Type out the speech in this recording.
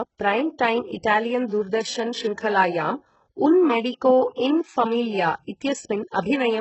Prime time Italian दूरदर्शन श्रृङ्खलायाम् उन् मेडिको इन् ऴमील्या इत्यस्मिन् अभिनयम्